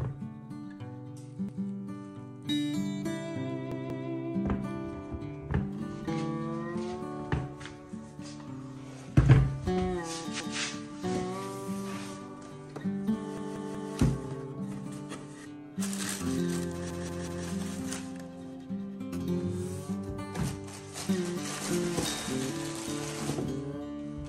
you